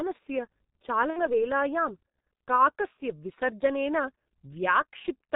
चालनवेलायां काकस्य विसर्जनेन व्याक्षिप्तः